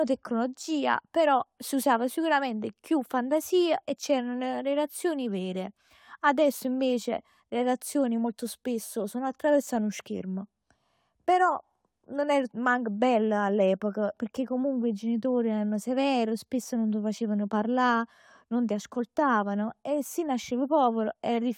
tecnologia, però si usava sicuramente chiù fantasia e c'erano 'e relazioni vere. Adesso invece le relazioni molto spesso sono attraverso 'a nu scherm. Però non era manc bell' all'epoca, pecchè comunque 'e genitor erano spesso severi, nun t' facevan parlà, non ti ascoltavano. E si nasciv povero era